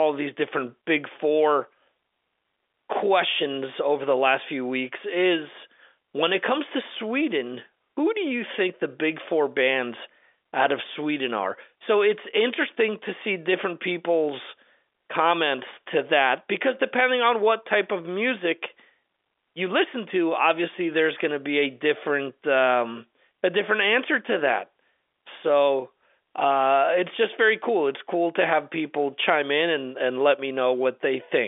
these different big four questions over the last few weeks, is when it comes to Sweden, who do you think the big four bands out of Sweden are? So it's interesting to see different people's comments to that because depending on what type of music you listen to, obviously there's going to be a different um, a different answer to that. So uh, it's just very cool. It's cool to have people chime in and and let me know what they think.